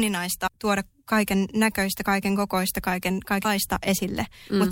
moninaista tuoda kaiken näköistä, kaiken kokoista, kaiken, kaikenlaista esille. Mm. Mutta